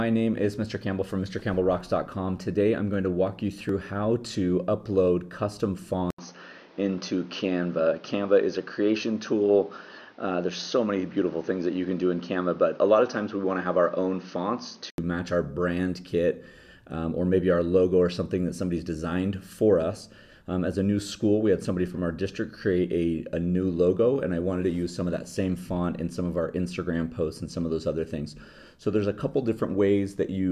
name is Mr. Campbell from MrCampbellRocks.com. Today I'm going to walk you through how to upload custom fonts into Canva. Canva is a creation tool. Uh, there's so many beautiful things that you can do in Canva, but a lot of times we want to have our own fonts to match our brand kit um, or maybe our logo or something that somebody's designed for us. Um, as a new school, we had somebody from our district create a, a new logo, and I wanted to use some of that same font in some of our Instagram posts and some of those other things. So there's a couple different ways that you